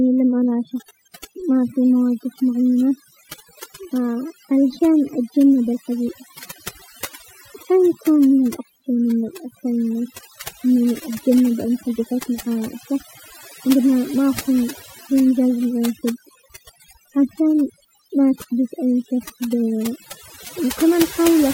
لم ارى شخص ما في مواقف معينة علشان اتجنب الحديث، احيانا نكون من الاحسن ومن الاسهل انني اتجنب المحادثات مع الشخص عندما ما اكون في مزاج مناسب، عشان ما تحدث اي مشاكل بيننا، وكمان حولك